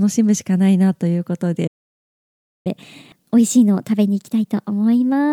しむしかないなということで美味しいのを食べに行きたいと思いま